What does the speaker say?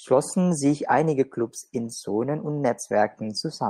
schlossen sich einige Clubs in Zonen und Netzwerken zusammen.